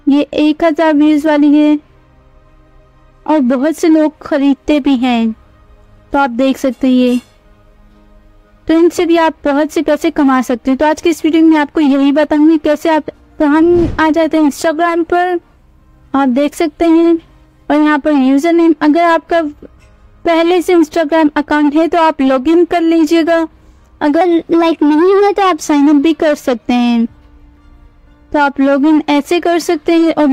ये एक हज़ार व्यूज़ वाली है और बहुत से लोग ख़रीदते भी हैं तो आप देख सकते हैं ये तो इनसे भी आप बहुत से पैसे कमा सकते हैं तो आज की इस वीडियो में आपको यही बताऊंगी कैसे आप तो हम आ जाते हैं इंस्टाग्राम पर आप देख सकते हैं और यहाँ पर यूज़र नेम अगर आपका पहले से इंस्टाग्राम अकाउंट है तो आप लॉगिन कर लीजिएगा अगर लाइक नहीं होगा तो आप साइनअप भी कर सकते हैं तो आप लॉगिन ऐसे कर सकते हैं और